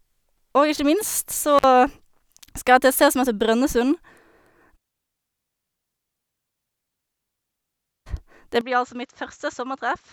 Og ikke minst så skal jeg til et sted som heter Brønnøysund Det blir altså mitt første sommertreff.